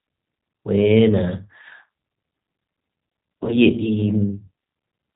Buena. Oye, y